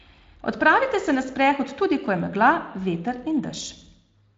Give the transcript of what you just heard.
Odpravite se na sprehod tudi ko je megla, veter in dež.